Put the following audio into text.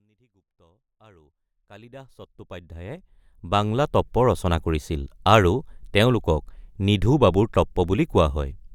ৰামনিধি গুপ্ত আৰু কালিদাস চট্টোপাধ্য়ায়ে বাংলা টপ্পা ৰচনা কৰিছিল আৰু তেওঁলোকক নিধু বাবুৰ টপ্পা বুলি কোৱা হয়।